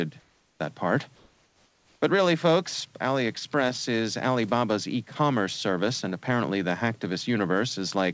that part. But really, folks, AliExpress is Alibaba's e commerce service, and apparently the hacktivist universe is like